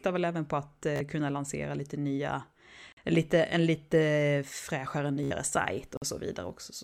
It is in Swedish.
väl även på att eh, kunna lansera lite nya, lite, en lite fräschare, nyare sajt och så vidare också så